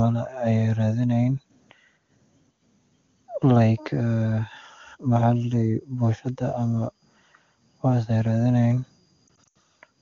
sida boshada iyo